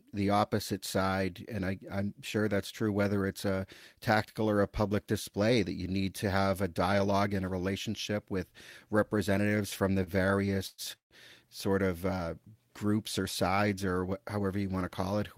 the opposite side, and I, I'm sure that's true whether it's a tactical or a public display that you need to have a dialogue and a relationship with representatives from the various sort of uh, groups or sides or wh- however you want to call it who